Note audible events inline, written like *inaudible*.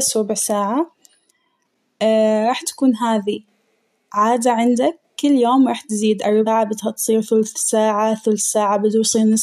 بس ربع ساعة *hesitation* ،راح تكون هذى عادة عندك كل يوم راح تزيد الربع ساعة بدها تصيرثلث ساعة، ثلث ساعة بتوصل نص